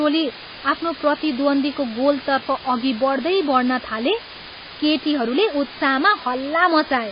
टोली आफ्नो प्रतिद्वन्द्वीको गोलतर्फ अघि बढ्दै बढ्न थाले, केटीहरूले उत्साहमा हल्ला मचाए।